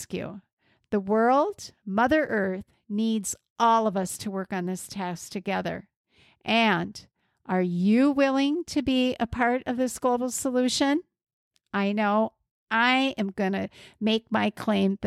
you the world, Mother Earth, needs all of us to work on this task together. And are you willing to be a part of this global solution? I know I am going to make my claim